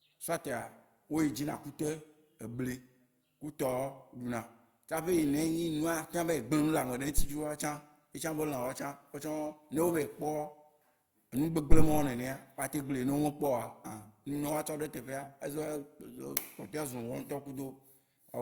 Soit aa wó yi dzi na akute, ebli ku tɔwo ɖuna. Tsaƒe eyi ne nyi nu ava yi gble nu le ame ɖe ŋutsi dzroa tsan, etsã be lã wóatsã-wóatsão- ne wó vayi kpɔ ŋugbegble mawó nenea, woateŋu gble. Ne wó me kpɔ oa, nuyi ne woatsɔ ɖo eteƒea, kpɔtɔea zu wóa ŋutɔ kudo wóa